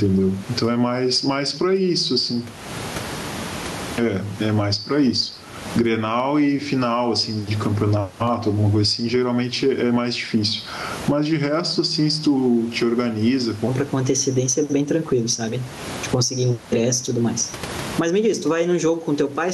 entendeu? Então é mais mais para isso, assim. É, é mais para isso. Grenal e final, assim, de campeonato, alguma coisa assim, geralmente é mais difícil. Mas de resto, assim, se tu te organiza, compra com antecedência, é bem tranquilo, sabe? De conseguir ingresso e tudo mais. Mas me diz, tu vai num jogo com teu pai,